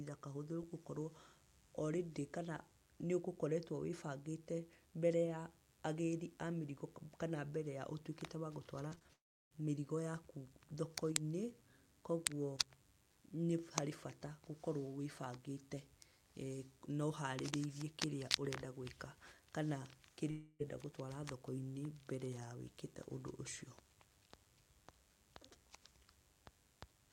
kahũthũ nĩ gũkorwo o rĩndĩ kana nĩ ũgũkoretwo wĩbangĩte mbere ya agĩri a mĩrigo kana mbere ya ũtwĩkĩte wa gũtwara mĩrigo yaku thoko-inĩ. Kũoguo nĩ harĩ bata gũkorwo wĩbangĩte na ũharĩrĩirie kĩrĩa ũrenda gwĩka kana kĩria ũrenda gũtwara thoko-inĩ mbere ya wĩkĩte ũndũ ũcio.